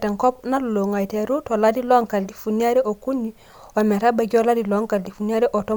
te nkop nalulung'a aiteruolari loo nkalifuni are oo kuni ometabaiki olari loo nkalifuni are o